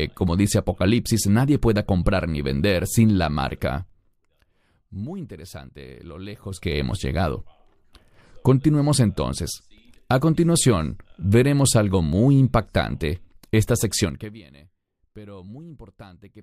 como dice Apocalipsis, nadie pueda comprar ni vender sin la marca. Muy interesante lo lejos que hemos llegado. Continuemos entonces. A continuación, veremos algo muy impactante, esta sección que viene, pero muy importante que